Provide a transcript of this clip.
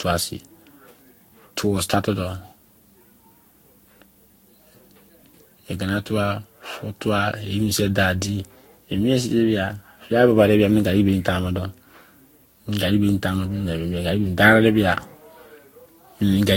igene twa. furo twa yebo dah di fia buba de ke geri bini